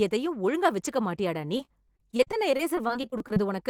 எதையும் ஒழுங்கா வெச்சுக்க மாட்டியா டா நீ? எத்தன இரேசர் வாங்கிக் கொடுக்குறது உனக்கு!